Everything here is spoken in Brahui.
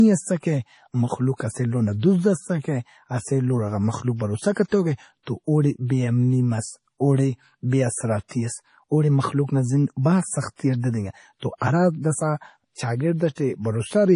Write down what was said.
اسکہ، مخلوق اسہ ایلو نا دُز اسکہ، اسہ ایلوآ مخلوق بھروسہ کتوکہ تو اوڑے بے امنی مس، بے آسراتی اس، اوڑے مخلوق نا زند بھاز سختی اٹ گدرینگا تو ہرا داسا چاگڑ ئٹے بھروسہ ارے